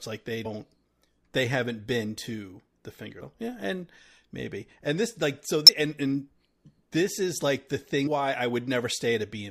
like they don't they haven't been to the Finger So, yeah, and maybe. And this like so the and and this is like the thing. why I would never stay at a